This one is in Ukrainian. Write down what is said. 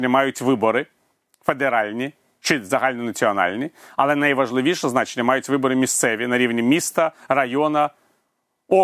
мають вибори федеральні чи загальнонаціональні, але найважливіше значення мають вибори місцеві на рівні міста, района,